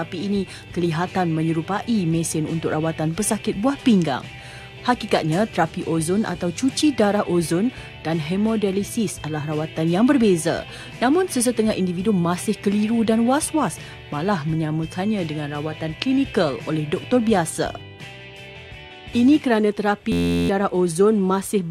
terapi ini kelihatan menyerupai mesin untuk rawatan pesakit buah pinggang. Hakikatnya, terapi ozon atau cuci darah ozon dan hemodialisis adalah rawatan yang berbeza. Namun, sesetengah individu masih keliru dan was-was malah menyamakannya dengan rawatan klinikal oleh doktor biasa. Ini kerana terapi darah ozon masih